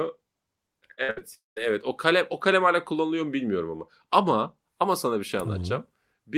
Evet evet o kalem o kalem hala kullanılıyor mu bilmiyorum ama. Ama ama sana bir şey anlatacağım. Hı-hı.